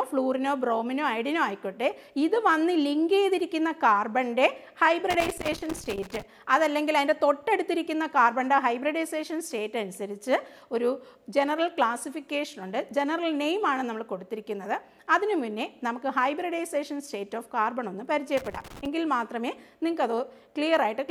ഫ്ലൂറിനോ ബ്രോമിനോ ഐഡിനോ ആയിക്കോട്ടെ ഇത് വന്ന് ലിങ്ക് ചെയ്തിരിക്കുന്ന കാർബണിൻ്റെ ഹൈബ്രിഡൈസേഷൻ സ്റ്റേറ്റ് അതല്ലെങ്കിൽ അതിൻ്റെ തൊട്ടടുത്തിരിക്കുന്ന കാർബണിൻ്റെ ഹൈബ്രിഡൈസേഷൻ സ്റ്റേറ്റ് അനുസരിച്ച് ഒരു ജനറൽ ക്ലാസിഫിക്കേഷൻ ഉണ്ട് ജനറൽ നെയിമാണ് നമ്മൾ കൊടുത്തിരിക്കുന്നത് അതിനു മുന്നേ നമുക്ക് ഹൈബ്രിഡൈസേഷൻ സ്റ്റേറ്റ് ഓഫ് കാർബൺ ഒന്ന് പരിചയപ്പെടാം എങ്കിൽ മാത്രമേ നിങ്ങൾക്കത് ക്ലിയർ ആയിട്ട്